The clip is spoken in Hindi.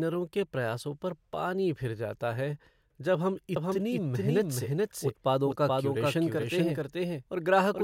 के प्रयासों पर पानी फिर जाता है जब हम इतनी मेहनत से उत्पादों का क्यूरेशन करते हैं और ग्राहक